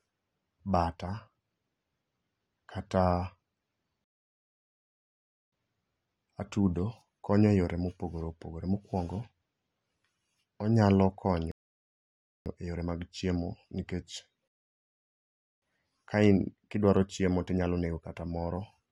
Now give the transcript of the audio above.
bata kata atudo konyo e yore mopogore opogore. Mokwongo, onyalo konyo e yore mag chiemo nikech kidwaro chiemo tinyalo nego kata moro